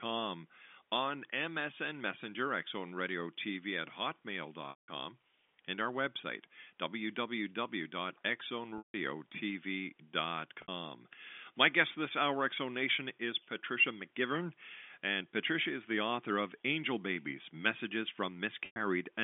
On MSN Messenger, xzoneradiotv at hotmail.com and our website, www.xzoneradiotv.com. My guest this hour, X Zone Nation, is Patricia McGivern, and Patricia is the author of Angel Babies Messages from Miscarried